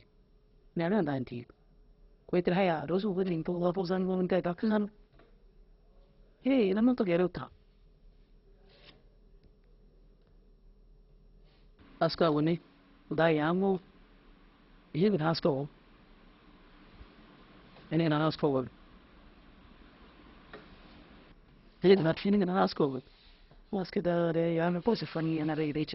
neere na ndîig kôi tira haya rôzu widin diŋoo fozaniŋoo tee daki kan hêi ina muntu geeniŋ tira aski ogoni daa yamoo ini ginnar aski owon ini ginnar aski owon te jillar ini ginnar aski owon aski daa re yamire